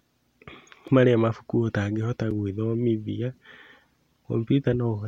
marĩa mabuku ũtangĩhota gũĩthomithia, kompiuta no ũhote